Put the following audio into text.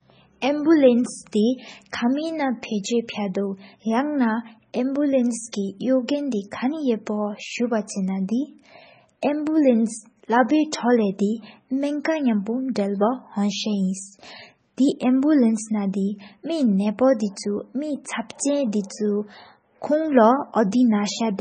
ཨམ་བེུ་ལནས་ དེ་ཁ་མི་ན་ ཕེ་ཙེ་ ཕ་དའུ། ཡང་ན་ ཨམ་བེུ་ལནས་ གི་ ཡུག གེན་ དི་ ཁན་ ཡེ་པོ། སུ་བ་ ཆེ་ ན་ དི་ ཨམ་བེུ་ལནས་ ལ་བི་ ཐོ་ ལེ་ དི། མེན་ཀ་ ནམ་པོ་ དེ་བ་ ཧོན་ས་ ཨིན། དེ་ ཨམ་བེུ་ལནས་ ན་ དེ་ མེ་ ན་པོ་ དི་ཆུ། མེ་ ཆབ་ ཆེན་ དི་ཆུ་ ཀོང་ ལོ་ འོ་དི་ ན། ན་ས་